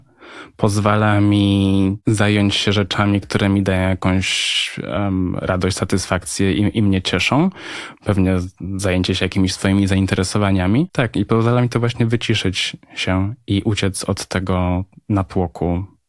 pozwala mi zająć się rzeczami, które mi dają jakąś um, radość, satysfakcję i, i mnie cieszą. Pewnie zajęcie się jakimiś swoimi zainteresowaniami. Tak, i pozwala mi to właśnie wyciszyć się i uciec od tego natłoku